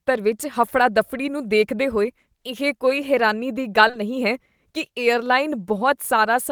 ਖੇਤਰ ਵਿੱਚ ਹਫੜਾ ਦਫੜੀ ਨੂੰ ਦੇਖਦੇ ਹੋਏ, ਇਹ ਕੋਈ ਹੈਰਾਨੀ ਦੀ ਗੱਲ ਨਹੀਂ ਹੈ ਕੀ ਏਅਰਲਾਈਨ ਬਹੁਤ ਸਾਰਾ